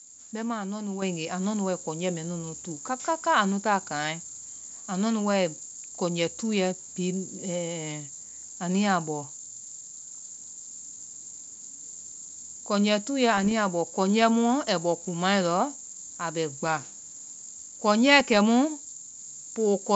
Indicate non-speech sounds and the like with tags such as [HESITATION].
bɛimaa anuanu waegee, anua nu wai kɔnjɛ mɛnu kaka anu ta kaŋɛ anuanu wai kɔnjɛ tuu [HESITATION] anuyaa bɔ. kɔnjɛ tuuyɛ anuyaa bɔ, kɔnjɛ mu ai bɔ kumaee lɔ, a bɛ gba, kɔnjɛɛ kɛmu poo